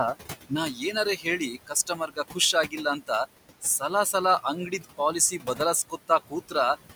ನಾ ಏನರೇ ಹೇಳಿ ಕಸ್ಟಮರ್ಗ ಖುಷ್ ಆಗಿಲ್ಲಂತ ಸಲಾಸಲ ಅಂಗ್ಡಿದ್ ಪಾಲಿಸಿ ಬದಲಾಸ್ಕೋತ ಕೂತ್ರ